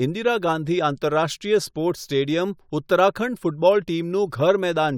ઈન્દિરા ગાંધી આંતરરાષ્ટ્રીય sports stadium Uttarakhand football ટીમનું ઘર મેદાન